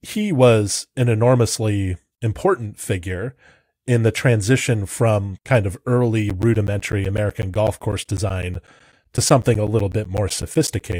he was an enormously important figure in the transition from kind of early rudimentary American golf course design to something a little bit more sophisticated.